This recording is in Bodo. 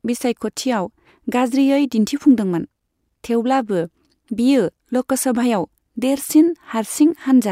बिसायख'थियाव गाज्रियै दिन्थिफुंदोंमोन, थेवब्लाबो बेयो ल'कसभायाव देरसिन हारसिं हान्जा